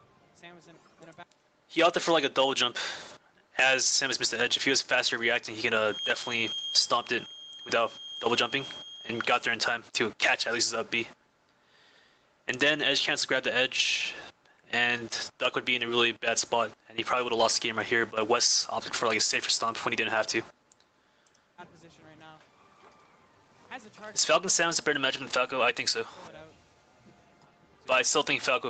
He opted for like a double jump as Samus missed the edge. If he was faster reacting, he could uh, definitely stomped it without double jumping and got there in time to catch at least his up B. And then Edge cancel grabbed the edge and Duck would be in a really bad spot and he probably would have lost the game right here, but Wes opted for like a safer stomp when he didn't have to. Is Falcon Samus a better matchup than Falco? I think so. But I still think Falco